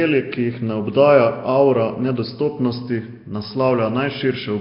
deli, ki jih ne obdaja avra nedostopnosti, naslavlja najširše